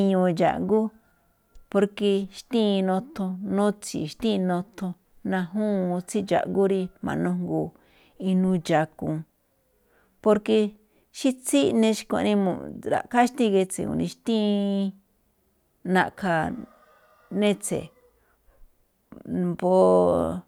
dxáꞌgú, porke xtíin nuthon nutsi̱i̱ xtíin nuthon najúwuun tsí dxáꞌgú rí ma̱nújngoo inuu dxakuun. Porke xí tsíꞌne xkuaꞌnii, ra̱ꞌkháa xtíin gatse̱ ñajuun, xtíin na̱ꞌkha̱ netse̱, mbo̱o̱